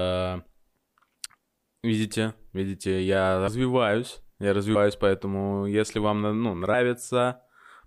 Э, видите, видите, я развиваюсь, я развиваюсь, поэтому если вам ну, нравится,